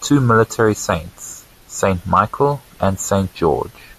two military saints, Saint Michael and Saint George.